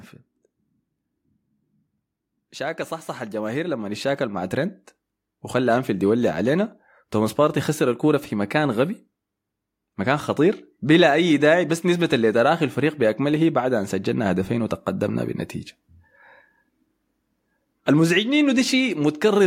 انفيلد شاكا صحصح الجماهير لما يشاكل مع ترنت وخلى انفيلد يولي علينا توماس بارتي خسر الكوره في مكان غبي مكان خطير بلا اي داعي بس نسبه لتراخي الفريق باكمله بعد ان سجلنا هدفين وتقدمنا بالنتيجه المزعجني انه ده شيء متكرر